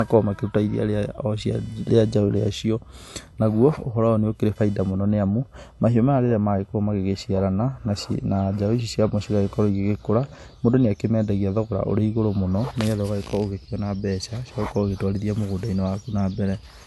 makoragwo makĩruta iria o rĩa njaũ rĩacio. Naguo ũhoro ũyũ nĩ ũkĩrĩ bainda mũno nĩ amu mahiũ maya rĩrĩa magĩkorwo magĩciarana na njau ici ciao cigagĩkorwo igĩgĩkũra, mũndũ nĩ akĩmendagia thogora ũrĩ igũru mũno nĩ getha ũgagĩkorwo ũgĩkĩona mbeca ũgakorwo ũgĩtwarithia mũgũnda-inĩ waku na mbere.